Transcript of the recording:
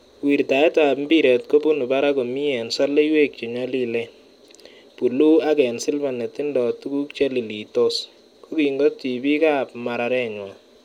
Wirtaet ab imbiret kobun barak komi en soloiwek che nyolilen, buluu aak ne silva netido tuguk cheililitos, kokingot tibik ab mararenywan.